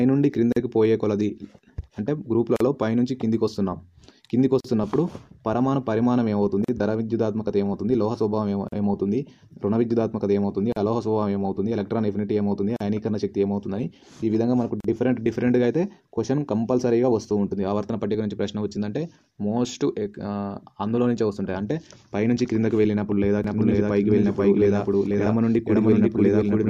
పైనుండి క్రిందకి పోయే కొలది అంటే గ్రూప్లలో పైనుంచి కిందికి వస్తున్నాం కిందికి వస్తున్నప్పుడు పరమాణు పరిమాణం ఏమవుతుంది ధర విద్యుదాత్మకత ఏమవుతుంది లోహ స్వభావం ఏమవుతుంది రుణ విద్యుదాత్మకత ఏమవుతుంది అలోహ స్వభావం ఏమవుతుంది ఎలక్ట్రాన్ ఎఫినిటీ ఏమవుతుంది అయనీకరణ శక్తి ఏమవుతుందని ఈ విధంగా మనకు డిఫరెంట్ డిఫరెంట్గా అయితే క్వశ్చన్ కంపల్సరీగా వస్తూ ఉంటుంది ఆవర్తన పట్టిక నుంచి ప్రశ్న వచ్చిందంటే మోస్ట్ అందులో నుంచే వస్తుంటాయి అంటే పైనుంచి క్రిందకు వెళ్ళినప్పుడు లేదా క్రింద నుంచి పైకి వెళ్ళినప్పుడు లేదా ఎడమ నుండి కుడికి వెళ్ళినప్పుడు లేదా కుడి